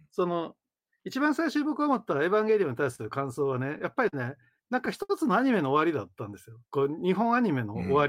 その、一番最初に僕が思ったエヴァンゲリオンに対する感想はね、やっぱりね、なんか一つのアニメの終わりだったんですよ。こう、日本アニメの終わ